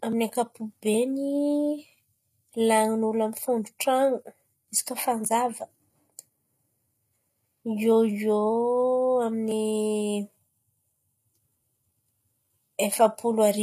amin'ny ankapobeany, lanin'olo amin'ny fondro-tran̈o isaka fanjava eo ho eo amin'ny efa-polo